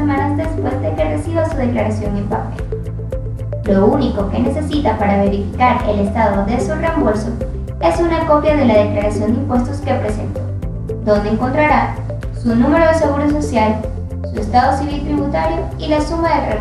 semanas después de que reciba su declaración en papel. Lo único que necesita para verificar el estado de su reembolso es una copia de la declaración de impuestos que presentó, donde encontrará su número de seguro social, su estado civil tributario y la suma del